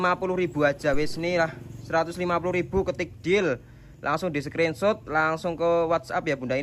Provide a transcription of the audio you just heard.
ribu aja wes nih lah 150.000 ketik deal langsung di screenshot langsung ke WhatsApp ya Bunda